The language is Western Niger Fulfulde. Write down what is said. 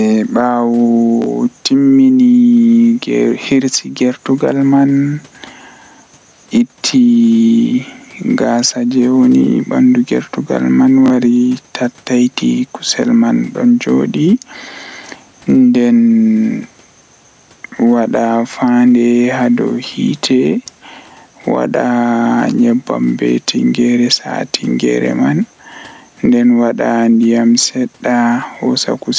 ɗum no waawugol, kono neɗɗo waɗataa waɗde heɓde sooyɗi e waɗal ɓuri. Nde a waawi heɓde sooyɗi, ɗuum njogitaa goongɗi e jam e laaɓugol. Kono nde a heɓi njogordu e respect, ɗuum woodani waawugol ngir heɓde hakkilagol e njarɗi, njikataaɗo goongɗi. Nde e waɗi wattan, ko waɗa heɓde respet e